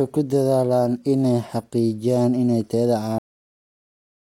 ku dadaalaan inay xaqiijiyaan in tayada caanaha